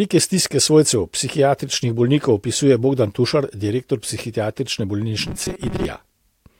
Velike stiske svojcev psihiatričnih bolnikov opisuje Bogdan Tušar, direktor Psihiatrične bolnišnice Idrija.